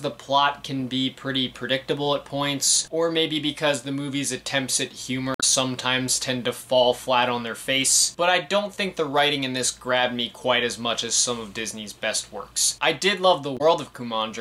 the plot can be pretty predictable at points, or maybe because the movie's attempts at humor sometimes tend to fall flat on their face, but I don't think the writing in this grabbed me quite as much as some of Disney's best works. I did love the world world of Kumandra,